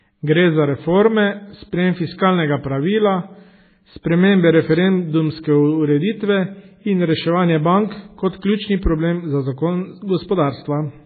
Gre za reforme, sprejem fiskalnega pravila, spremembe referendumske ureditve in reševanje bank kot ključni problem za zagon gospodarstva.